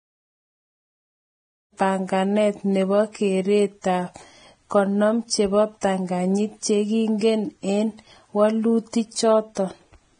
tab Sony kokocher panganet nebo keret 50 chebo ptanganyit che kige me ak wolutik choton